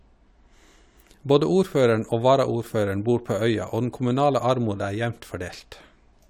Både ordføreren og varaordføreren bor på øya, og den kommunale armod er jevnt fordelt.